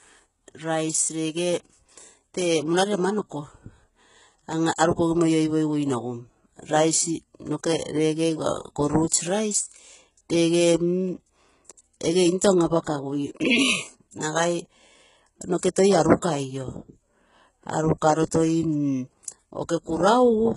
Rice, reege tee munare ama noko, aruke gimo oioippogiguinogu, rice ree noke iko roots rice, reege ege into anapakagui nagai noke toi arukai, arukaro toi kuraugu,